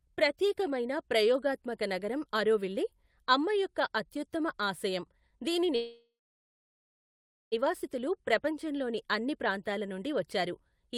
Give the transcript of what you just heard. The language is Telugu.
ప్రత్యేకమైన ప్రయోగాత్మక నగరం ఆరోవిల్లే అమ్మ యొక్క అత్యుత్తమ ఆశయం, దీని నివాసితులు ప్రపంచంలోని అన్ని ప్రాంతాల నుండి వచ్చారు,